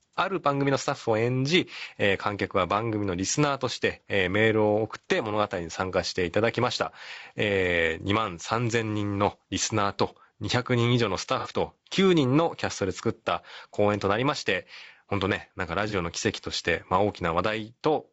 ある番組のスタッフを演じ、えー、観客は番組のリスナーとして、えー、メールを送って物語に参加していただきました。えー、2万3000人のリスナーと、200人以上のスタッフと9人のキャストで作った公演となりまして、本当ね、なんかラジオの奇跡として、まあ大きな話題と